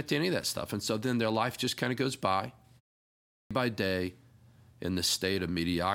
to any of that stuff. And so then their life just kind of goes by by day in the state of mediocrity.